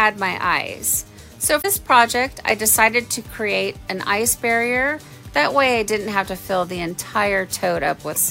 add my ice. So this project, I decided to create an ice barrier. That way I didn't have to fill the entire tote up with ice.